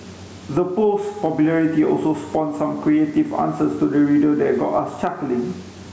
the post's popularity also spawned some creative answers to the riddle that got us chuckling